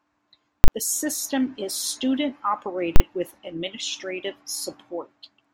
The system is student-operated with administrative support.